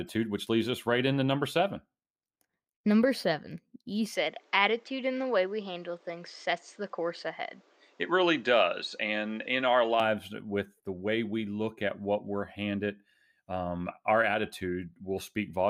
attitude, which leads us right into number seven. Number seven, you said attitude and the way we handle things sets the course ahead. It really does. And in our lives, with the way we look at what we're handed, um, our attitude will speak